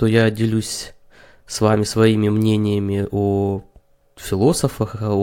я делюсь с вами своими мнениями о философах, а,